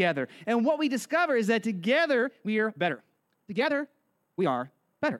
together. And what we discover is that together we're better. Together we are better.